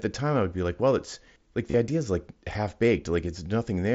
the time I would be like, well, it's like, the idea is like half baked. Like it's nothing there.